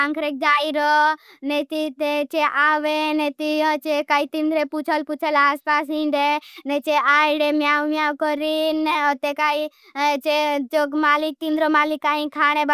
पुछल पुछल आसपास हिंदे। आईडे म्याओ म्याओ करिं, तिंद्र मालिक आईं खाने